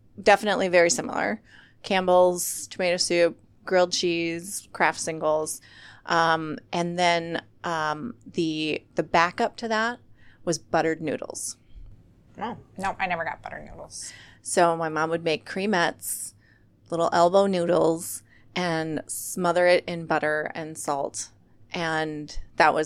definitely very similar. Campbell's tomato soup, grilled cheese, Kraft singles, um, and then um, the the backup to that was buttered noodles. No, no, I never got buttered noodles. So my mom would make creamettes, little elbow noodles, and smother it in butter and salt, and that was